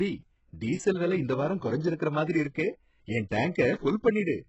! Diesel விலை இந்த வாரம் குறைஞ்சிருக்குற மாதிரி இருக்கே. என் டாங்க ஃபுல் பண்ணிடு.